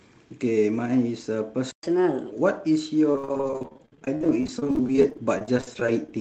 okay mine is a personal what is your I know it sound weird but just try it